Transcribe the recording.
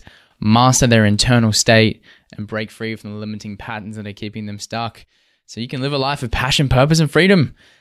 master their internal state and break free from the limiting patterns that are keeping them stuck so you can live a life of passion, purpose, and freedom.